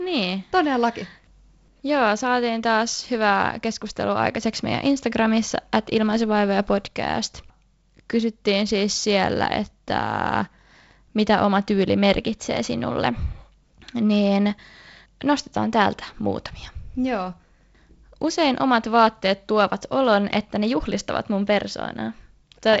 Niin. Todellakin. Joo, saatiin taas hyvää keskustelua aikaiseksi meidän Instagramissa, at ilmaisuvaivoja podcast. Kysyttiin siis siellä, että mitä oma tyyli merkitsee sinulle. Niin nostetaan täältä muutamia. Joo. Usein omat vaatteet tuovat olon, että ne juhlistavat mun persoonaa. Tuo